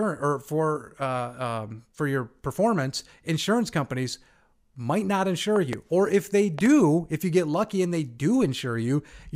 or for uh, um, for your performance, insurance companies might not insure you. Or if they do, if you get lucky and they do insure you,